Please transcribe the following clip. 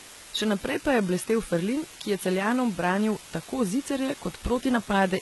Še naprej pa je blestel Ferlin, ki je Celjanom branil tako zicerje kot protinapade